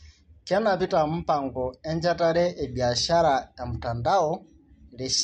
Kenapita mpango encherate ebiashara emtandao rishat